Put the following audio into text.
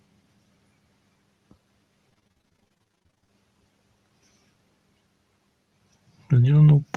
Сделано в